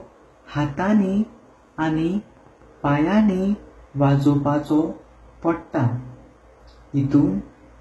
हातानी आणि पायानी वाजोपाचो पडता। इतून